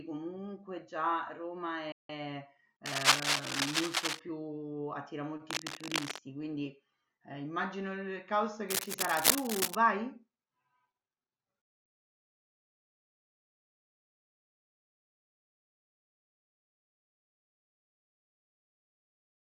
comunque già Roma è eh, molto più, attira molti più turisti, quindi eh, immagino il caos che ci sarà. Tu vai?